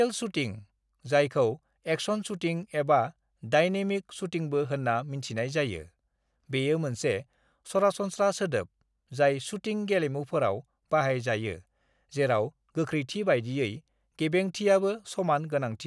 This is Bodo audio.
शूटिं, जायखौ एक्शन शूटिं एबा डायनेमिक शूटिंबो होन्ना मिन्थिनाय जायो, बेयो मोनसे सरासनस्रा सोदोब जाय शूटिं गेलेमुफोराव बाहाय जायो जेराव गोख्रैथि बायदियै गेबेंथियाबो समान गोनांथि